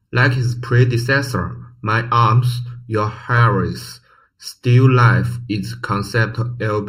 Like its predecessor, "My Arms, Your Hearse", "Still Life" is a concept